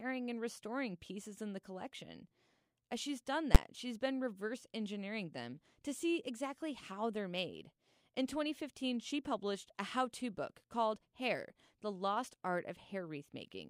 repairing and restoring pieces in the collection. As she's done that, she's been reverse engineering them to see exactly how they're made. In 2015, she published a how to book called Hair The Lost Art of Hair Wreath Making,